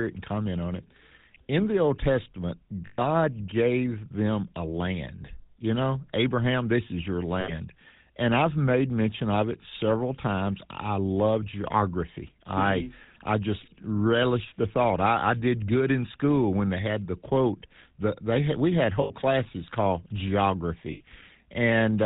it and comment on it in the Old Testament, God gave them a land. You know, Abraham, this is your land. And I've made mention of it several times. I love geography. Mm-hmm. I I just relish the thought. I, I, did good in school when they had the quote. The, they we had whole classes called geography, and